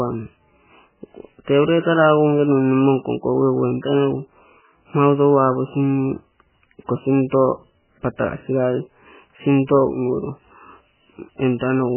ureita ragu unge nunnumo nkonkogigui egu etano egu mautou aposi iko sinto patagasigai sinta unuru. Etano egu